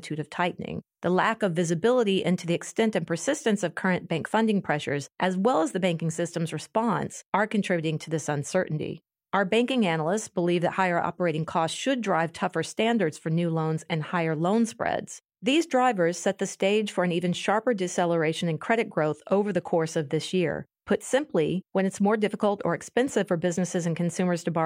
of tightening, the lack of visibility into the extent and persistence of current bank funding pressures, as well as the banking system's response, are contributing to this uncertainty. Our banking analysts believe that higher operating costs should drive tougher standards for new loans and higher loan spreads. These drivers set the stage for an even sharper deceleration in credit growth over the course of this year, Put simply, when it's more difficult or expensive for businesses and consumers to borrow